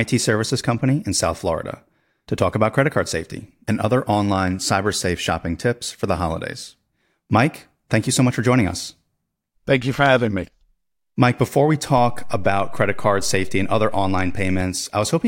IT services company in South Florida, to talk about credit card safety and other online cyber safe shopping tips for the holidays. Mike, thank you so much for joining us. Thank you for having me. Mike, before we talk about credit card safety and other online payments, I was hoping